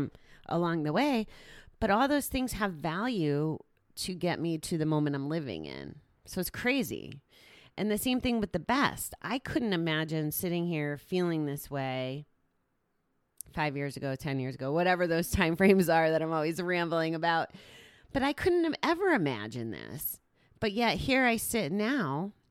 along the way but all those things have value to get me to the moment I'm living in. So it's crazy. And the same thing with the best. I couldn't imagine sitting here feeling this way five years ago, 10 years ago, whatever those time frames are that I'm always rambling about. But I couldn't have ever imagined this. But yet here I sit now.